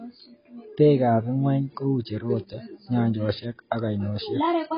Beekab ingony kou cherote, nyanjosiek, ak ainosiek